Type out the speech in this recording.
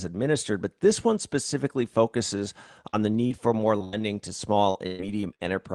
administered. But this one specifically focuses on the need for more lending to small and medium